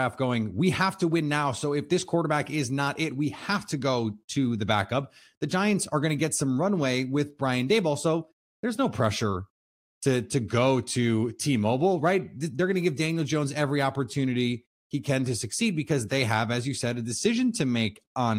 going, we have to win now. So if this quarterback is not it, we have to go to the backup. The Giants are going to get some runway with Brian Daboll, so there's no pressure to to go to T-Mobile, right? They're going to give Daniel Jones every opportunity he can to succeed because they have, as you said, a decision to make on